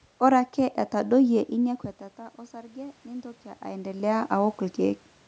ore ake etadoyie ina kwetata osarge nintoki aendelea aok irkeek